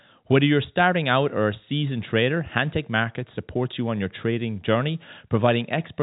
Whether you're starting out or a seasoned trader, Hantec Markets supports you on your trading journey, providing expert